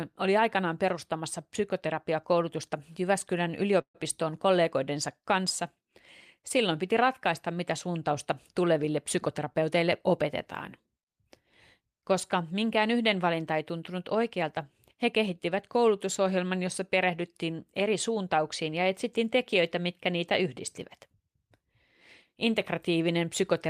oli aikanaan perustamassa psykoterapiakoulutusta Jyväskylän yliopistoon kollegoidensa kanssa. Silloin piti ratkaista, mitä suuntausta tuleville psykoterapeuteille opetetaan – koska minkään yhden valinta ei tuntunut oikealta, he kehittivät koulutusohjelman, jossa perehdyttiin eri suuntauksiin ja etsittiin tekijöitä, mitkä niitä yhdistivät. Integratiivinen psykoterapia